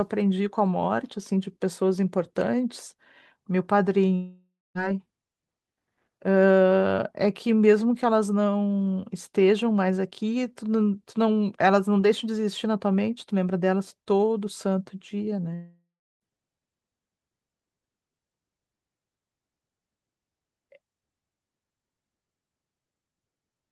aprendi com a morte, assim, de pessoas importantes, meu padrinho, pai, ah, é que mesmo que elas não estejam mais aqui, tu não, tu não- elas não deixam de existir na tua mente, tu lembra delas todo santo dia, né?